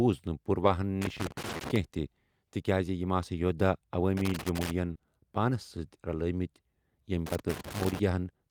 بوٗز نہٕ پوُرَواہن نِش کیٚنٛہہ تہِ، تِکیازِ یِم ٲسہِ یودھیا عوٲمی جمہوٗرِیہ ہن پانس سۭتۍ رلٲوِمٕتۍ ، یِم پتہٕ مورِیاہن